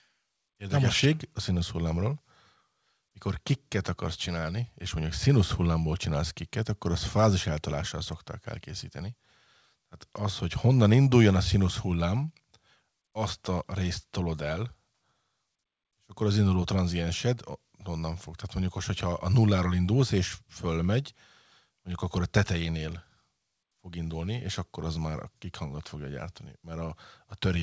Érdekesség a színusz hullámról, mikor kikket akarsz csinálni, és mondjuk színusz hullámból csinálsz kikket, akkor az fázis eltalással szokták elkészíteni. Tehát az, hogy honnan induljon a színusz hullám, azt a részt tolod el, és akkor az induló tranziensed onnan fog. Tehát mondjuk most, hogyha a nulláról indulsz, és fölmegy, mondjuk akkor a tetejénél fog indulni, és akkor az már a hangot fogja gyártani, mert a, a törés